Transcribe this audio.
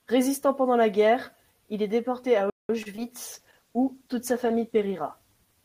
Résistant pendant la guerre, il est déporté à Auschwitz où toute sa famille périra.